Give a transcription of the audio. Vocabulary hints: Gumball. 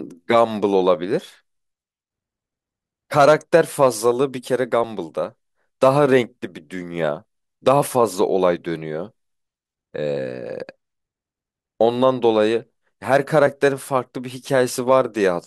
Gumball olabilir. Karakter fazlalığı bir kere Gumball'da. Daha renkli bir dünya. Daha fazla olay dönüyor. Ee, ondan dolayı her karakterin farklı bir hikayesi var diye